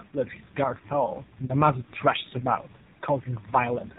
lets his guard fall, Namazu thrashes about, causing violent